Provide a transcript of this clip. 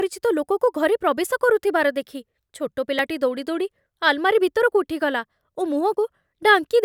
ଅପରିଚିତ ଲୋକକୁ ଘରେ ପ୍ରବେଶ କରୁଥିବାର ଦେଖି ଛୋଟ ପିଲାଟି ଦୌଡ଼ି ଦୌଡ଼ି ଆଲମାରୀ ଭିତରକୁ ଉଠିଗଲା ଓ ମୁହଁକୁ ଢାଙ୍କି